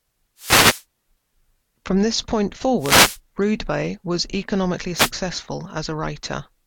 From this point forward, Rydberg was economically successful as a writer.